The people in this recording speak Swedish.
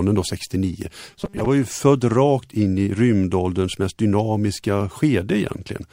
då 69. Så jag var ju född rakt in i rymdålderns mest dynamiska skede egentligen.